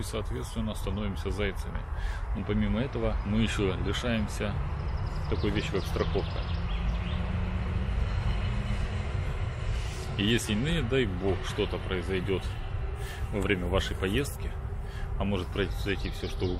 соответственно, становимся зайцами. Но помимо этого мы еще лишаемся такой вещи, как страховка. И если не дай бог что-то произойдет во время вашей поездки, а может произойти все что